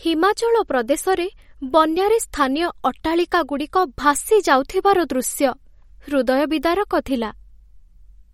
ହିମାଚଳ ପ୍ରଦେଶରେ ବନ୍ୟାରେ ସ୍ଥାନୀୟ ଅଟ୍ଟାଳିକାଗୁଡ଼ିକ ଭାସିଯାଉଥିବାର ଦୃଶ୍ୟ ହୃଦୟ ବିଦାରକ ଥିଲା।